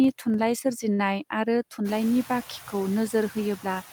थुनलाइ सोरजिनाय आरो थुनलायनि बाखिखौ नोजोर होयोब्ला